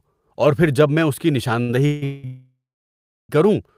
اور پھر جب میں اس کی نشاندہی کروں